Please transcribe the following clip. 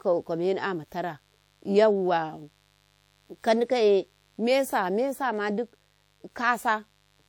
﻿Ka mena'a ma tara, yauwa kanukaye mesa, mesa ma duk kasa